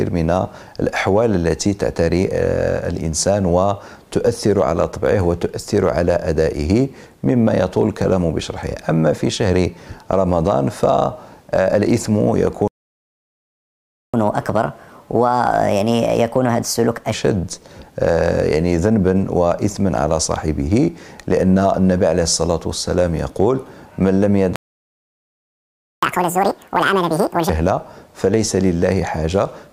من الأحوال التي تعتري آه، الإنسان وتؤثر على طبعه وتؤثر على أدائه مما يطول الكلام بشرحه أما في شهر رمضان فالإثم يكون أكبر ويعني يكون هذا السلوك أشد آه، يعني ذنبا وإثما على صاحبه لأن النبي عليه الصلاة والسلام يقول من لم يدع قول الزور والعمل به والجهل فليس لله حاجة